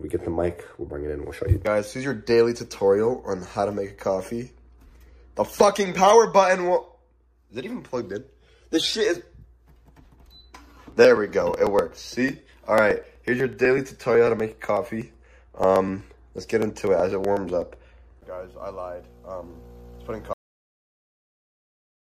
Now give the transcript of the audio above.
we get the mic, we'll bring it in. We'll show you. Guys, here's your daily tutorial on how to make a coffee. The fucking power button will... Is it even plugged in? This shit is... There we go. It works. See? All right. Here's your daily tutorial how to make coffee. Um, let's get into it as it warms up. Guys, I lied. Um, it's putting coffee